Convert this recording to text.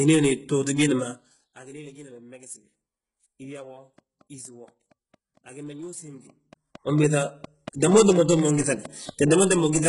hinooni btooti biindi ma, a gidéeli giindi ma binmegesi gi. Yaa wo yísi wo, a gembe ndu usiim gi, umbiiŧa damboo danba uton mo, ungíŧale, te danbodanba ugíŧalin